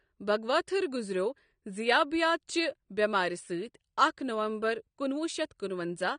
بھگواتھر گزرٮ۪و ضِیابِیات چہِ بٮ۪مارِ سۭتۍ اکھ نومبر کُنوُہ شیتھ کُنونزہ،